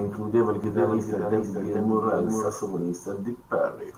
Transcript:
includeva il chitarrista David Gilmour e il sassofonista Dick Parry.